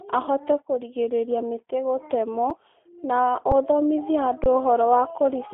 ahote kũrigĩrĩria mĩtĩ gũtemwo na ũthomithie andũ ũhoro wa kũ